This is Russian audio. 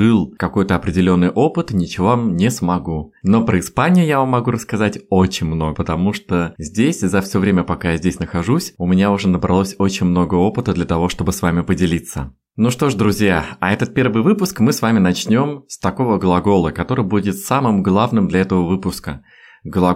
какой-то определенный опыт, ничего вам не смогу. Но про Испанию я вам могу рассказать очень много, потому что здесь, за все время, пока я здесь нахожусь, у меня уже набралось очень много опыта для того, чтобы с вами поделиться. Ну что ж, друзья, а этот первый выпуск мы с вами начнем с такого глагола, который будет самым главным для этого выпуска. Глагол